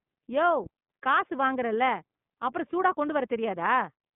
யோவ், காசு வாங்குறல, அப்புறம் சூடா கொண்டு வர தெரியாதா?